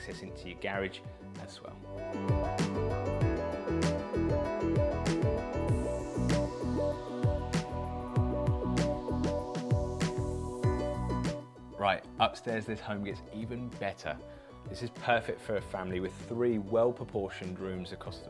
access into your garage as well. Right, upstairs this home gets even better. This is perfect for a family with three well-proportioned rooms across the